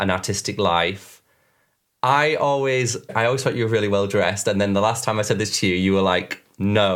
an artistic life, I always I always thought you were really well dressed, and then the last time I said this to you, you were like, "No,